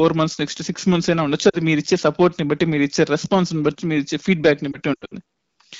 four months next six months అయినా ఉండొచ్చు మీరు ఇచ్చే సపోర్ట్ని బట్టి మీరు ఇచ్చే రెస్పాన్స్ని బట్టి మీరు ఇచ్చే ఫీడ్బ్యాక్ని బట్టి ఉంటుంది